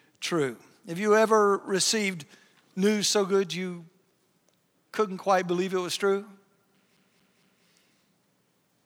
true. Have you ever received news so good you couldn't quite believe it was true?